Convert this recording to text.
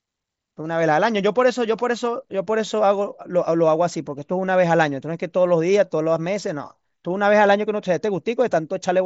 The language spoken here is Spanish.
Esto es Una vez al año. Yo por eso, yo por eso, yo por eso hago, lo, lo hago así, porque esto es una vez al año. Esto no es que todos los días, todos los meses, no. Esto es una vez al año que nos te dé este gustico de tanto echarle